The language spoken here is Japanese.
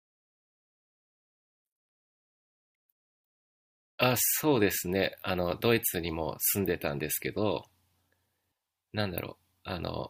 あ、そうですね。あの、ドイツにも住んでたんですけど、なんだろう、あの、